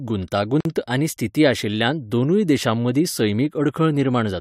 गुंतागुंत आनी स्थिती आशिल्ल्यान दोनूय देशांमदीं सैमीक आडखळ निर्माण जाता.